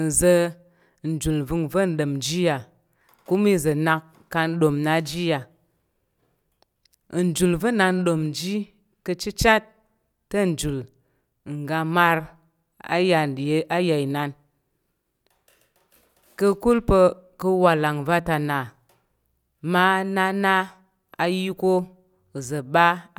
nza̱ njul va̱ n ɗom ji yà, kuma iza̱ nak ka n ɗom ji yà. Njul va̱ na n ɗom ji ka̱ chichat te njul ngga amar a ya a ya inan. Ka̱kul pa̱ ka̱ walang va ta na mma na na a yi ko uza̱ ɓa